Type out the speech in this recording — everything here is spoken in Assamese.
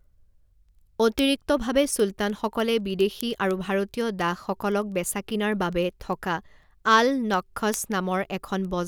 অতিৰিক্তভাৱে চুলতানসকলে বিদেশী আৰু ভাৰতীয় দাসসকলক বেচা-কিনাৰ বাবে থকা আল নখ্খছ নামৰ এখন